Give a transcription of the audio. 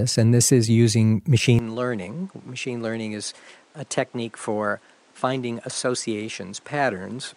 And this is using machine learning. Machine learning is a technique for finding associations, patterns